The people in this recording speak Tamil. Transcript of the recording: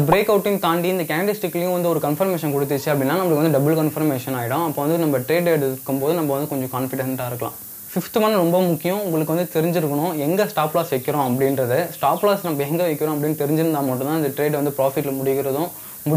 பிரேக் அவுட்டையும் தாண்டி இந்த கேண்டிஸ்டிக்லேயும் வந்து ஒரு கன்ஃபர்மேஷன் கொடுத்துச்சு அப்படின்னா நம்மளுக்கு வந்து டபுள் கன்ஃபர்மேஷன் ஆகிடும் அப்போ வந்து நம்ம ட்ரேட் எடுக்கும்போது நம்ம வந்து கொஞ்சம் கான்ஃபிடென்ட்டாக இருக்கலாம் ஃபிஃப்த்து மேலே ரொம்ப முக்கியம் உங்களுக்கு வந்து தெரிஞ்சிருக்கணும் எங்கே ஸ்டாப் லாஸ் வைக்கிறோம் அப்படின்றத ஸ்டாப் லாஸ் நம்ம எங்கே வைக்கிறோம் அப்படின்னு தெரிஞ்சிருந்தால் மட்டும்தான் இந்த ட்ரேட் வந்து ப்ராஃபிட்டில் முடிகிறதும்